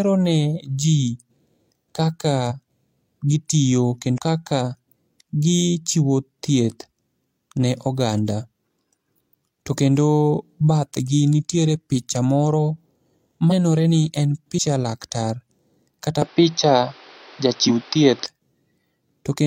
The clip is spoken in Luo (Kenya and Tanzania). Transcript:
ne ji kaka gitiyo kendo kaka gichiwo thieth ne oganda, to kendo bathgi nitiere picha moro manenore ni en picha laktar, kata picha jachiw thieth, to